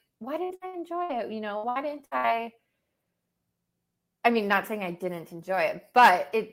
why didn't I enjoy it? You know, why didn't I? I mean, not saying I didn't enjoy it, but